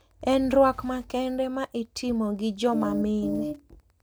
En rwak makende ma itimo gi joma mine.